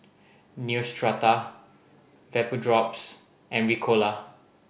Neostrata Vapodrops and Ricola